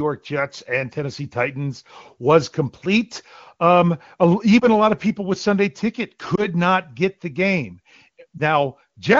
York Jets and Tennessee Titans was complete. Um, even a lot of people with Sunday ticket could not get the game. Now, Jeff